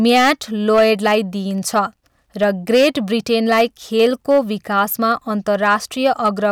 mat लोयडलाई दिइन्छ, र ग्रेट ब्रिटेनलाई खेलको विकासमा अन्तर्राष्ट्रिय